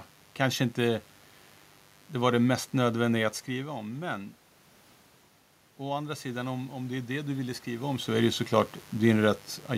kanske inte det var det mest nödvändiga att skriva om, men å andra sidan, om, om det är det du ville skriva om så är det ju såklart din rätt att